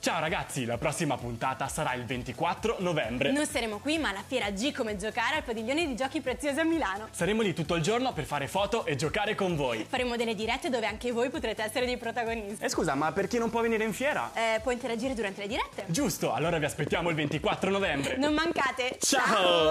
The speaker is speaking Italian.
Ciao ragazzi, la prossima puntata sarà il 24 novembre. Non saremo qui, ma alla fiera G come giocare al padiglione di giochi preziosi a Milano. Saremo lì tutto il giorno per fare foto e giocare con voi. Faremo delle dirette dove anche voi potrete essere dei protagonisti. E eh, scusa, ma per chi non può venire in fiera? Eh, può interagire durante le dirette. Giusto, allora vi aspettiamo il 24 novembre. Non mancate. Ciao! Ciao!